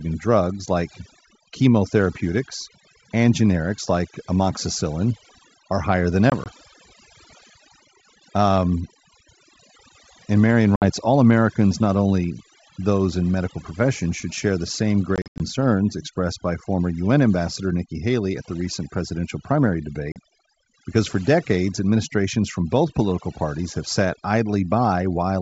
drugs like chemotherapeutics and generics like amoxicillin are higher than ever. Um, and Marion writes All Americans, not only those in medical professions, should share the same grave concerns expressed by former UN Ambassador Nikki Haley at the recent presidential primary debate, because for decades, administrations from both political parties have sat idly by while